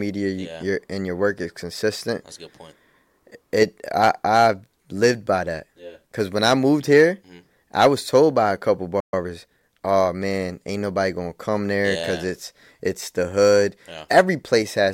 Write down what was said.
media, you, yeah. your and your work is consistent. That's a good point. It I I lived by that. Yeah. Cause when I moved here, mm-hmm. I was told by a couple barbers, "Oh man, ain't nobody gonna come there yeah. cause it's it's the hood. Yeah. Every place has